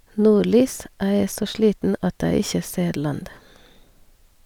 Nordlys, æ e så sliten at æ ikkje ser land.